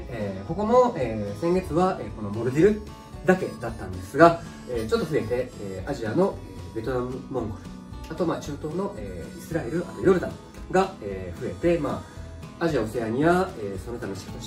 えー、ここも、えー、先月は、えー、このモルディルだけだったんですが、えー、ちょっと増えて、えー、アジアの、えーベトナム、モンゴル、あとまあ中東の、えー、イスラエル、あとヨルダンが、えー、増えて、まあ、アジア、オセアニア、えー、その他の地区とし